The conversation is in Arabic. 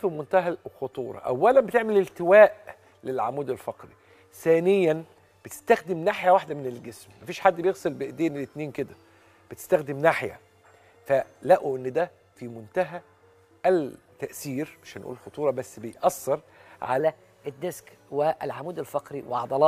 في منتهى الخطوره اولا بتعمل التواء للعمود الفقري ثانيا بتستخدم ناحيه واحده من الجسم مفيش حد بيغسل بايدين الاثنين كده بتستخدم ناحيه فلقوا ان ده في منتهى التاثير مش هنقول خطوره بس بيأثر على الديسك والعمود الفقري وعضلاته